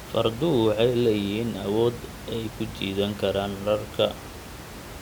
Farduhu waxay leeyihiin awood ay ku jiidaan rarka.